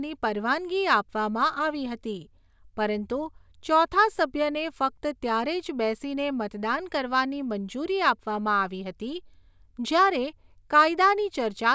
પરવાનગી આપવામાં આવી હતી, પરંતુ ચોથા સભ્યને ફક્ત ત્યારે જ બેસીને મતદાન કરવાની મંજૂરી આપવામાં આવી હતી જ્યારે કાયદાની ચર્ચા